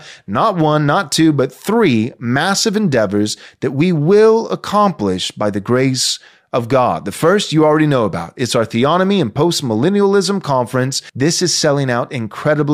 not one, not two, but three massive endeavors that we will accomplish by the grace of God. The first you already know about. It's our Theonomy and Postmillennialism Conference. This is selling out incredibly